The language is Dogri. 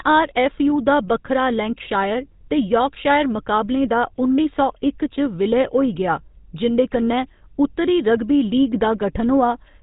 ऐन्न.आर.ऐफ्फ.यू. दा बक्खरा लैंकशायर ते यार्कशायर मकाबलें दा उन्नी सौ इक च विलय होई गेआ, जिं'दे कन्नै उत्तरी रग्बी लीग दा गठन होआ,